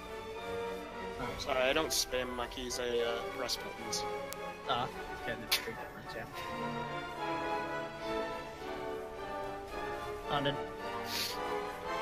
Sorry, I don't spam my keys, I uh, press buttons. Ah, uh, yeah, the big difference, yeah. Landed.